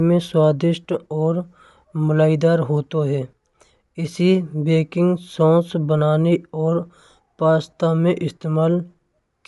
में स्वादिष्ट और मलाईदार होतौ है। इसे बेकिंग इसोसि बनाने और पास्ता में इस्तेमाल